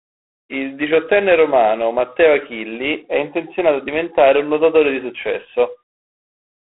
Il diciottenne romano Matteo Achilli è intenzionato a diventare un nuotatore di successo.